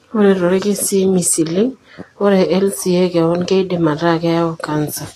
Ore toorkesii misili, ore LCA kewon keidim ataa enayau cancer.